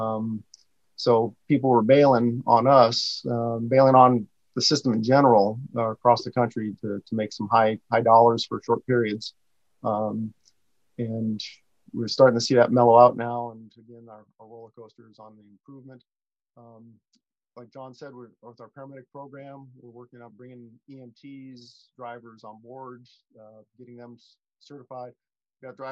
Um, so people were bailing on us, um, bailing on the system in general uh, across the country to, to make some high high dollars for short periods. Um, and we're starting to see that mellow out now. And again, our, our roller coaster is on the improvement. Um, like John said, we're, with our paramedic program, we're working on bringing EMTs, drivers on board, uh, getting them certified. We got